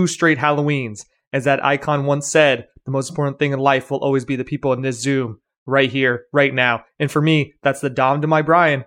straight Halloweens. As that icon once said, the most important thing in life will always be the people in this Zoom, right here, right now. And for me, that's the Dom to my Brian,